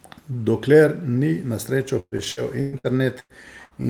Dokler ni na srečo prišel internet